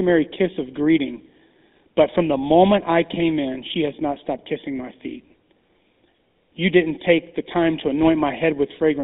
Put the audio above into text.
kiss of greeting. But from the moment I came in, she has not stopped kissing my feet. You didn't take the time to anoint my head with fragrant